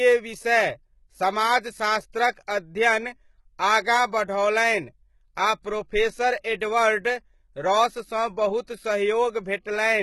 विषय समाजशास्त्रक अध्ययन आगाँ बढ़ओलनि आ प्रोफेसर एडवर्ड रॉससँ बहुत सहयोग भेटलनि।